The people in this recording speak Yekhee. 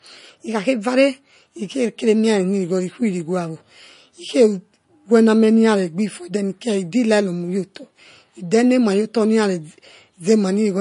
ikhakhe vare ikhekere emira reni righore iquirigoya ikhewena amenirare gbifufu edenike idilai lomu yorto ideniemayoto mirare zema nirigho